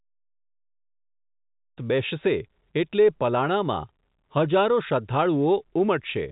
સાંજે સાત વાગે મુહુરત બેસશે એટલે પલાણામાં હજારો શ્રઘ્ધાળુઓ ઉમટશે.